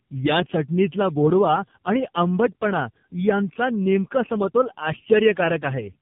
या चटणीतला गोडवा आणि आंबटपणा यांचा नेमका समतोल आश्चर्यकारक आहे.